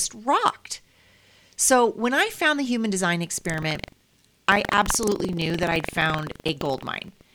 rocked. So when I found the human design experiment, I absolutely knew that I'd found a gold mine